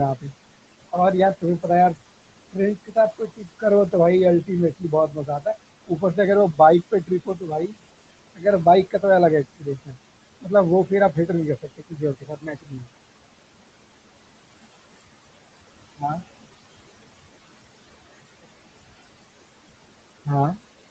वहाँ पे और यार तुम्हें पता है यार फ्रेंड्स के साथ कोई ट्रिप करो तो भाई अल्टीमेटली बहुत मजा आता है ऊपर से अगर वो बाइक पे ट्रिप हो तो भाई अगर बाइक का तो अलग एक्सपीरियंस है मतलब वो फिर आप हिट नहीं कर सकते किसी और के साथ मैच नहीं हुआ हाँ हाँ